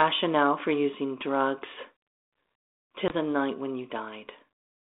rationale for using drugs, to the night when you died.